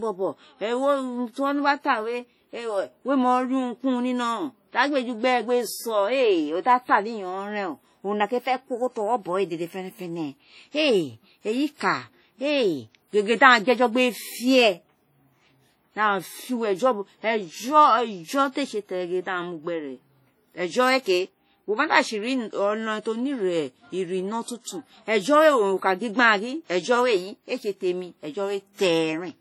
wino gba ta wé éè wé, wéè mo ri urum ki urum ni ino wun di a gbé eju gbere gbé sọ o da ta ni iyonghon ren o, owun no kan owun éè ge kó ogho wé dédé ni obon wé dede fenefene, é éyi ika gégé di aghan gbé eju gbé fi e di aghan fi e efo ti éè sé tere ni eyé di aghan mu gbere ejo wé ké, wo ma da si oma ti o ne irẹ inọ tuntun ejọ wé éè sè ti emi, ejọ wé tẹrẹ